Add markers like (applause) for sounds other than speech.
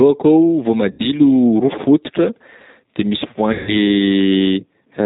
zao akao vômadilo ro fotitra de midy voangy (hesitation)